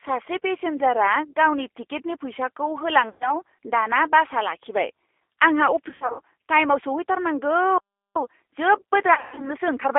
सासे पेसेनजारआ गावनि टिकेटनि फैसाखौ होलाङैआव दाना बासआ लाखिबाय। आंहा अफिसआव टाइमआव सौहैथारनांगौ, जोबोद रागा जोंनोसो ओंखारबाय